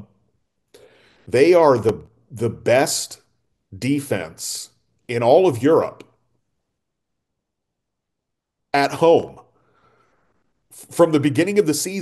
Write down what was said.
they are the the best. defense in all of Europe at home from the beginning of the